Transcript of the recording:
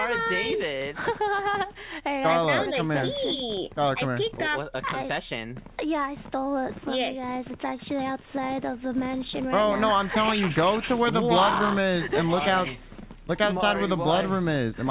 of David. Scarle, come here. Key. come I here. a confession. I, yeah, I stole it from yes. you guys. It's actually outside of the mansion right Bro, oh, now. no, I'm telling you, go to where the blood room is and look out. Look outside where the blood room is. It